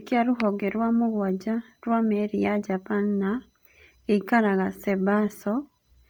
kĩa rũhonge rwa mũgwanja rwa meri ya Japan na gĩikaraga Sasebo,